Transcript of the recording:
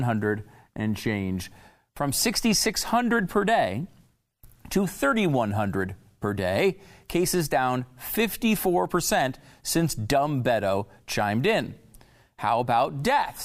and change. From 6,600 per day to 3,100 per day. Cases down 54% since Dumb Beto chimed in. How about deaths